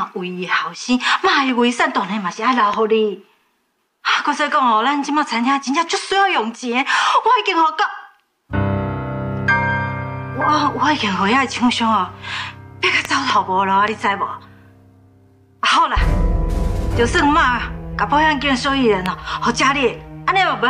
唯一的后生，妈以遗产当然嘛是爱留予你。啊，搁再讲哦，咱即卖餐厅真正足需要用钱，我已经好讲，我我已经后下会受哦，变到走投无路啊，你知无？啊好了，就算妈把保险金收益人哦，给家里。安尼嘛不